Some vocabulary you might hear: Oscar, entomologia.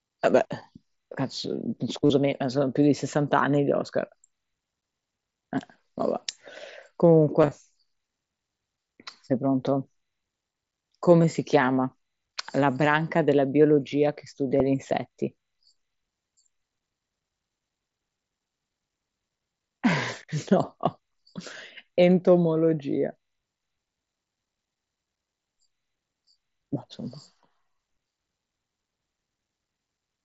Vabbè, cazzo, scusami, ma sono più di 60 anni di Oscar. Eh, vabbè. Comunque, sei pronto? Come si chiama la branca della biologia che studia gli insetti? No, entomologia. Ma insomma,